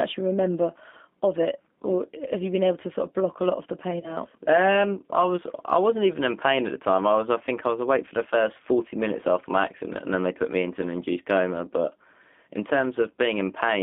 actually remember of it or have you been able to sort of block a lot of the pain out? Um, I was I wasn't even in pain at the time. I was I think I was awake for the first forty minutes after my accident, and then they put me into an induced coma. But in terms of being in pain,